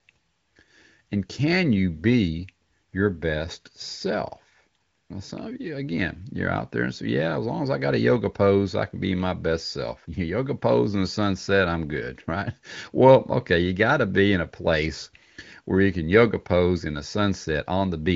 And can you be your best self? Now, some of you, again, you're out there and say, yeah, as long as I got a yoga pose, I can be my best self. yoga pose in the sunset, I'm good, right? Well, okay, you got to be in a place where you can yoga pose in a sunset on the